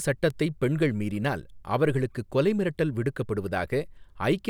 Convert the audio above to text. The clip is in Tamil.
சட்டத்தைப் பெண்கள் மீறினால் அவர்களுக்குக் கொலை மிரட்டல் விடுக்கப்படுவதாக ஐக்கிய